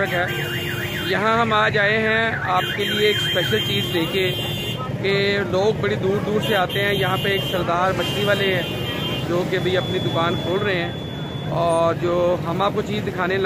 है यहाँ हम आज आए हैं आपके लिए एक स्पेशल चीज़ देखे कि लोग बड़ी दूर दूर से आते हैं यहाँ पे एक सरदार मछली वाले हैं जो कि अभी अपनी दुकान खोल रहे हैं और जो हम आपको चीज़ दिखाने